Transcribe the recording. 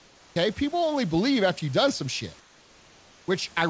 Okay? People only believe after you've done some shit, which